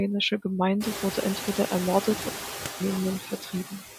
armenische Gemeinde wurde entweder ermordet Armenien vertrieben.